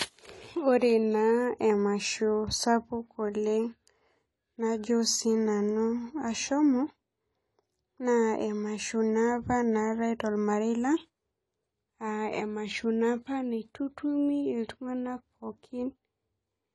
Ore emasho sapuk najo nanu ashomo, naa emasho apa natae tormarei lang ,emasho apa naitutumi iltunganak pookin